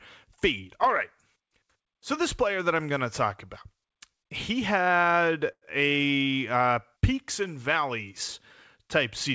feed. All right. So this player that I'm going to talk about, he had a uh, peaks and valleys type season.